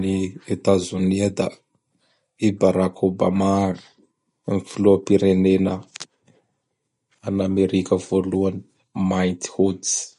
Etazonia da i Barack Obama gny Filoham-pirenena an'Anamerika voloany mainty hoditsy.